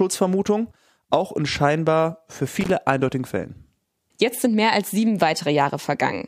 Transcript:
Unschuldsvermutung, auch in scheinbar für viele eindeutigen Fällen. Jetzt sind mehr als sieben weitere Jahre vergangen.